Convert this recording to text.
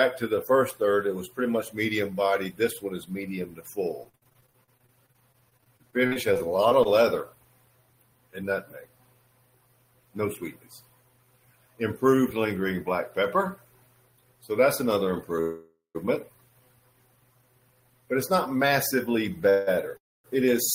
back to the first third, it was pretty much medium body. This one is medium to full. The finish has a lot of leather and nutmeg. No sweetness. Improved lingering black pepper. So that's another improvement but it's not massively better. It is